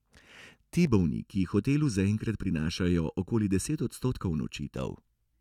Ti bolniki hotelu zaenkrat prinašajo okoli deset odstotkov nočitev.